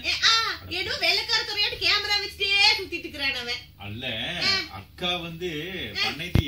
ஏதோ வெள்ளக்கார துறையாட்டு கேமரா வச்சுட்டே சுத்திட்டு அவன் அல்ல அக்கா வந்து பண்ணைத்தை